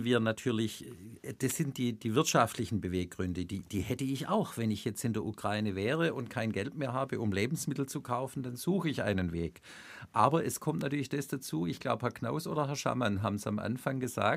wir natürlich, äh, das sind die, die wirtschaftlichen Beweggründe, die, die hätte ich auch. Wenn ich jetzt in der Ukraine wäre und kein Geld mehr habe, um Lebensmittel zu kaufen, dann suche ich einen Weg. Aber es kommt natürlich das dazu, ich glaube, Herr Knaus oder Herr Schamann haben es am Anfang gesagt,